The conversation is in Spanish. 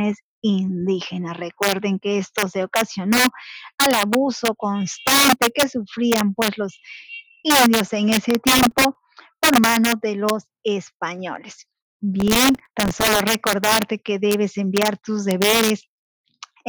indígenas. Recuerden que esto se ocasionó al abuso constante que sufrían pues los indios en ese tiempo por mano de los españoles. Bien, tan solo recordarte que debes enviar tus deberes